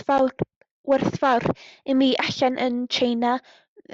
werthfawr i mi allan yn Tsieina